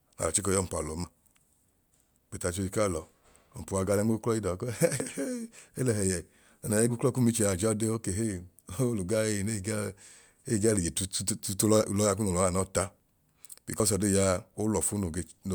n'alọ chiko yaompalọn but achohi k'alọ ọmpuwa ga ọlẹ nm'uklọ edọọ koo e lẹhẹyẹ ọda no ẹk'uklọ kum ichẹ ajọọ dee oke hee olu guy ei nee gaa ee gaa l'ije tututu lọya ulọya kunu lọọ anọọ ta because ọdii yaa olọfu noo ge ch noo